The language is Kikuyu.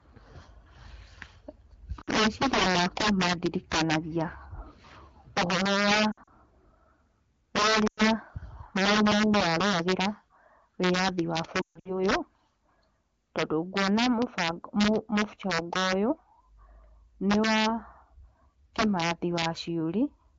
meciria makwa mandirikanagia ũhoro wa wa rĩrĩa mau mau marũagĩra wĩathi wa bũrũri ũyũ, tondc nguona mũcongo ũyũ, nĩwa Kĩmathi wa Ciuri,